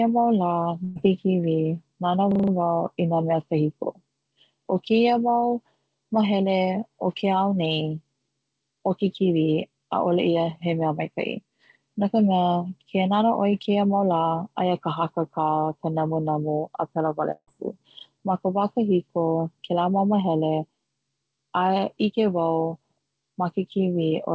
mau la ma ke kiwi, nana wau i na mea kahiko, o keia mau mahele o ke ao nei o ke kiwi ʻaʻole ia he maikaʻi no ka mea ke nana ʻoe i keia mau lā aia ka hakaka, ka namunamu a pela wale aku, ma ka wā kahiko kela mau mahele a ʻike wau ma ke kiwi o